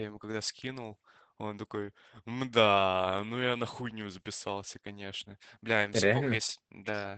Я ему когда скинул, он такой, мда, ну я на хуйню записался, конечно. Бля, МС эм Пох есть... Да,